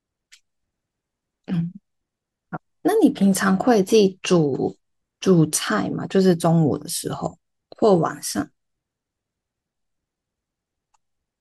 嗯，那你平常会自己煮煮菜吗？就是中午的时候或晚上？